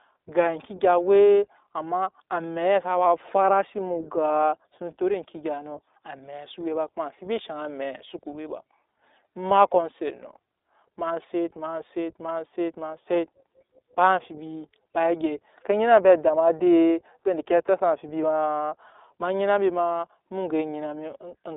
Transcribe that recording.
ga eŋke egya we amma amɛɛ sa ba farasi eme oŋgaa sana tot eŋke egyaa nɔ amɛɛ xsa we ba kuma amfibi shaŋ amɛɛ soko we ba ema kɔ set nɔ ma set ma set ma set ma set ba amfibi ma ke nyina ambe ada ma edei ma vɛ endeke á torasa ma amfibi ma nyina mbe ma eme oŋge enyina mi oŋge